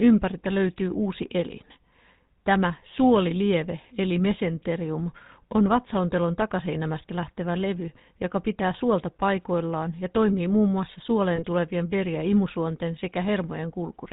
ympäriltä löytyy uusi elin. Tämä suolilieve eli mesenterium on vatsaontelon takaseinämästä lähtevä levy, joka pitää suolta paikoillaan ja toimii muun muassa suoleen tulevien veri- ja imusuonten sekä hermojen